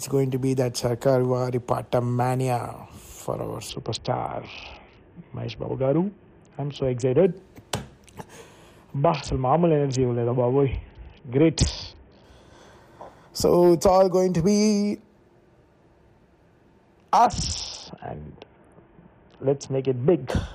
going to be that Sarkaru Vaari Paata mania for our superstar Mahesh Babu Garu. I'm so excited. Bah, mamal energy, Baboy. Great. So it's all going to be us and let's make it big.